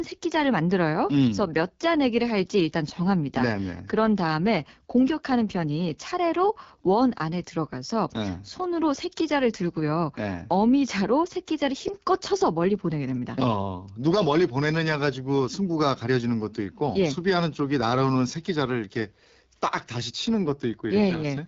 새끼자를 만들어요. 음. 그래서 몇 자 내기를 할지 일단 정합니다. 네네. 네. 그런 다음에 공격하는 편이 차례로 원 안에 들어가서 예. 손으로 새끼자를 들고요. 예. 어미자로 새끼자를 힘껏 쳐서 멀리 보내게 됩니다. 어, 누가 멀리 보내느냐 가지고 승부가 가려지는 것도 있고 예. 수비하는 쪽이 날아오는 새끼자를 이렇게 딱 다시 치는 것도 있고 이러지 예, 예, 않았어요? 예.